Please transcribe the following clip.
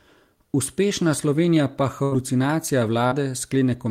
Uspešna Slovenija pa halucinacija vlade, sklene